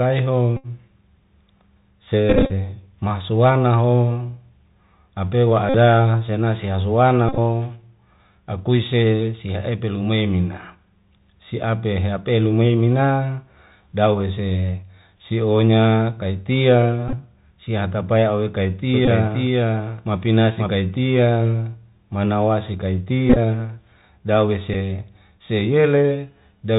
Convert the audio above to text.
patai ho se masuana ho ape wa'ada senase hasuana ho akuise si ha'epelume mina siape hape lume mina dawese sihonya kaitia sihatapae awei kaitia mapina sikaitia manawa sikaitia dawese se yele